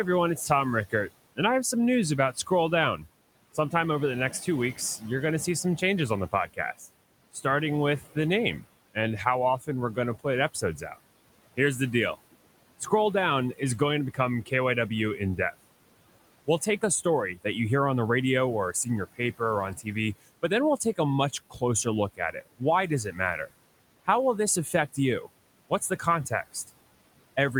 everyone. It's Tom Rickert, and I have some news about Scroll Down. Sometime over the next two weeks, you're going to see some changes on the podcast, starting with the name and how often we're going to put episodes out. Here's the deal Scroll Down is going to become KYW in depth. We'll take a story that you hear on the radio or see in your paper or on TV, but then we'll take a much closer look at it. Why does it matter? How will this affect you? What's the context? Every